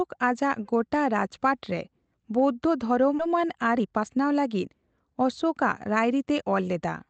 ᱟᱡᱟᱜ ᱜᱚᱴᱟ ᱨᱟᱡᱽᱯᱟᱴ ᱨᱮ ᱵᱳᱣᱫᱽᱫᱷᱚ ᱫᱷᱚᱨᱚᱢ 'ᱫᱷᱚᱨᱚᱢᱟᱱ ᱟᱹᱨᱤ'' ᱯᱟᱥᱱᱟᱣ ᱞᱟᱹᱜᱤᱫ ᱚᱥᱳᱠ ᱟᱜ ᱨᱟᱭᱨᱤᱛ ᱮ ᱚᱞ ᱞᱮᱫᱟ ᱾